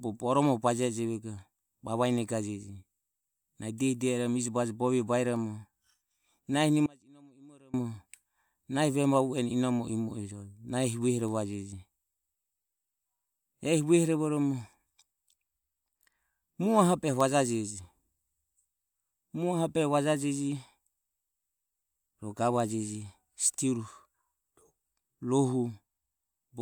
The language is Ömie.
boromoho baje e jevego vavaenegajeje. Na diehi diehi e oromo ijobaje borome baeromo nahi nimaje nahi vemu vavue eni inomoho imo ejojo. Na ehi vuehorovajeje ehi vuehorovoromo mue aho o behe vajaje rohu gavajeje rohu